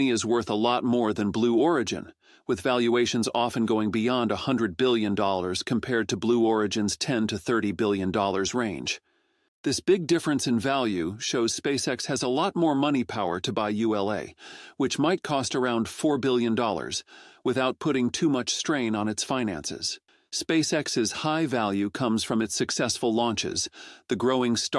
is worth a lot more than Blue Origin, with valuations often going beyond $100 billion compared to Blue Origin's $10 to $30 billion range. This big difference in value shows SpaceX has a lot more money power to buy ULA, which might cost around $4 billion, without putting too much strain on its finances. SpaceX's high value comes from its successful launches, the growing